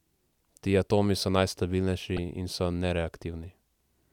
Ti atomi so najstabilnejši in so nereaktivni.